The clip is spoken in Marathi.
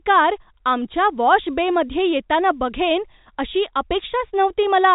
कार आमच्या वॉश बेमध्ये येताना बघेन अशी अपेक्षाच नव्हती मला.